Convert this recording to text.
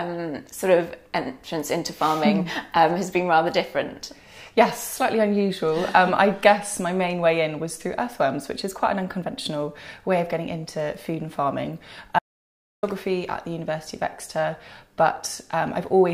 um, sort of entrance into farming um, has been rather different. Yes, slightly unusual. Um, I guess my main way in was through earthworms, which is quite an unconventional way of getting into food and farming. geography at the University of Exeter but um, I've always